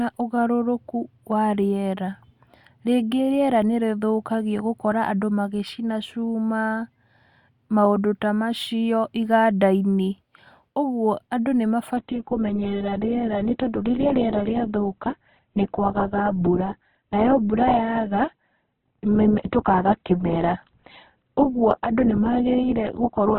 ũgarũrũku wa rĩera, rĩngĩ rĩera nĩrĩthũkagio gũkora andũ magĩcina cuma, maũndũ ta macio iganda-inĩ. Ũguo andũ nĩmabatiĩ kũmenyerera rĩera nĩtondũ rĩrĩa rĩera rĩathũka, nĩkwaga mbura, nayo mbura yaga, mĩme tũkaga kĩmera. Ũguo andũ nĩmagĩrĩiorwo gũkorwo